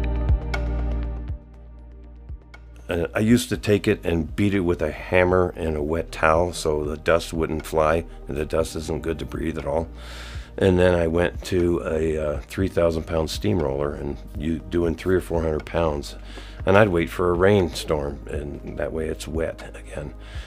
I used to take it and beat it with a hammer and a wet towel so the dust wouldn't fly. The dust isn't good to breathe at all. And then I went to a uh, 3,000 pound steamroller and you doing three or 400 pounds. And I'd wait for a rainstorm and that way it's wet again.